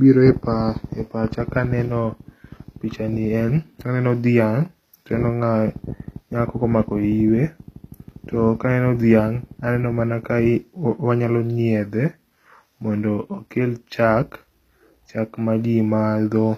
biro e pacha kaneno pichani en aneno dhiang, taneno nyako ma omako iwe. To kaneno dhiang aneno mana ka wanyalo nyiedhe mondo okel chak, chak ma jii madho.